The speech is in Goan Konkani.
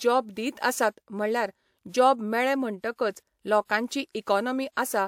जॉब दीत आसात म्हणल्यार जॉब मेळें म्हणटकच लोकांची इकॉनॉमी आसा